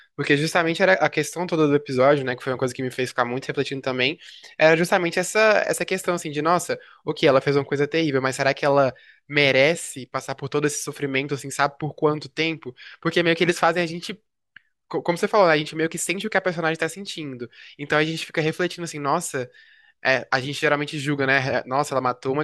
Porque justamente era a questão toda do episódio, né? Que foi uma coisa que me fez ficar muito refletindo também. Era justamente essa, essa questão, assim, de, nossa, ok, ela fez uma coisa terrível, mas será que ela merece passar por todo esse sofrimento, assim, sabe por quanto tempo? Porque meio que eles fazem a gente. co- Como você falou, né, a gente meio que sente o que a personagem tá sentindo. Então a gente fica refletindo assim, nossa. É, a gente geralmente julga, né? É, Nossa, ela matou uma